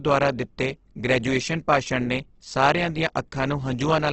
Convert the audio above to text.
ਦੁਆਰਾ ਦਿੱਤੇ ਗ੍ਰੈਜੂਏਸ਼ਨ ਭਾਸ਼ਣ ਨੇ ਸਾਰਿਆਂ ਦੀਆਂ ਅੱਖਾਂ ਨੂੰ ਹੰਝੂਆਂ ਨਾਲ